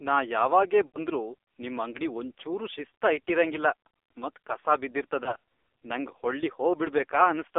ನಾ ಯಾವಾಗೇ ಬಂದ್ರೂ ನಿಮ್ ಅಂಗ್ಡಿ ಒಂಚೂರೂ ಶಿಸ್ತ ಇಟ್ಟಿರಂಗಿಲ್ಲಾ ಮತ್ ಕಸಾ ಬಿದ್ದಿರ್ತದ, ನಂಗ್ ಹೊಳ್ಳಿಹೋಬಿಡ್ಬೇಕ ಅನ್ಸ್ತದ.